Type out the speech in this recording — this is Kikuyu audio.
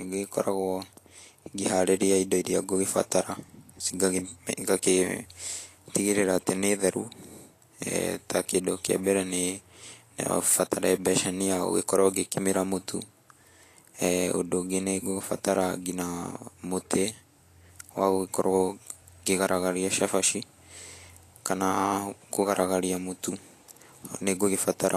ngĩkoragwo ngĩharĩrĩa indo iria ngũgĩbatara ngagĩtigĩrĩra atĩ nĩ theru, ta kĩndĩ kĩa mbere no ũbatare mbeceni ya gũgĩkorwo ngĩkimĩra mũtũ, ũndũ ũngĩ nĩ ngũbatara ngina mũtĩ wa gũkorwo ngĩgaragaria cabaci kana kũgaragaria mũtũ, nĩ ngũgĩbatara